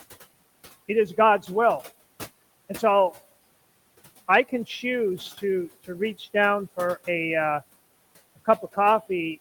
It is God's will. And so I can choose to, to reach down for a, uh, a cup of coffee